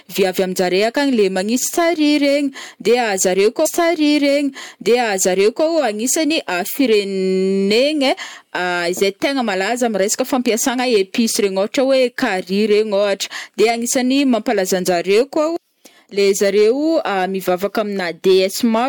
viavy aminjare akagny le magnisy sarih regny, de zare koao agnisany firen egna e izay tegna malaza ami resaka fampiasana épices regny ôhatra oe carry regny ôhatra de agnisany mampalaza anjare koao le zareo mivavaka amina déesse maro